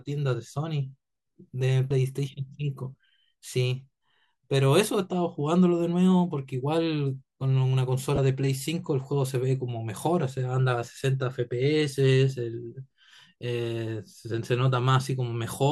tienda de Sony, de PlayStation 5, sí. Pero eso he estado jugándolo de nuevo porque igual con una consola de Play 5 el juego se ve como mejor, o sea, anda a 60 FPS, el, eh, se, se nota más así como mejor,